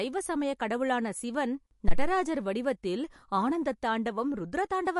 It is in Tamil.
சைவ சமயக் கடவுளான சிவன் நடராஜர் வடிவத்தில் ஆனந்தத் தாண்டவம், ருத்ர தாண்டவம்